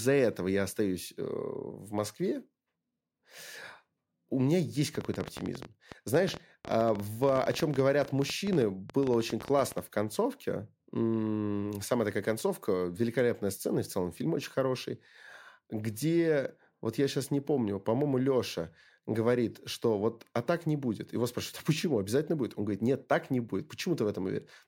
из-за этого я остаюсь э, в Москве, у меня есть какой-то оптимизм. Знаешь, а, в, о чем говорят мужчины, было очень классно в концовке. Самая такая концовка, великолепная сцена, и в целом фильм очень хороший, где, вот я сейчас не помню, по-моему, Леша говорит, что вот, а так не будет. Его спрашивают, а почему? Обязательно будет? Он говорит, нет, так не будет. Почему ты в этом уверен?